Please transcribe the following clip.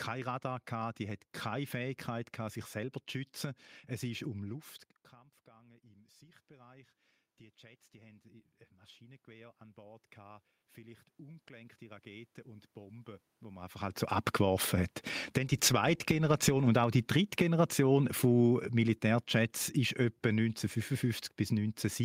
kein Radar gehabt, die hat keine Fähigkeit gehabt, sich selber zu schützen. Es ist um Luftkampf gegangen im Sichtbereich. Die Jets, die haben äh, Maschinengewehr an Bord gehabt, vielleicht ungelenkte Raketen und Bomben, wo man einfach halt so abgeworfen hat. Dann die zweite Generation und auch die dritte Generation von Militärjets ist etwa 1955 bis 1970.